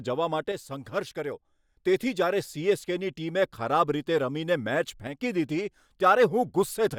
જવા માટે સંઘર્ષ કર્યો, તેથી જ્યારે સી.એસ.કે.ની ટીમે ખરાબ રીતે રમીને મેચ ફેંકી દીધી ત્યારે હું ગુસ્સે